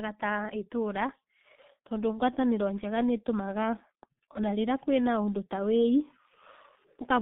ta ĩtũra, tondũ ngwatanĩro njega nĩ tũmaga ona rĩrĩa kwĩna ũndũ ta wĩi